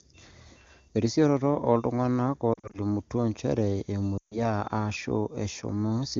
erisioroto ooltung'anak ootolimutuo njere emweyiaa aashu ooshomi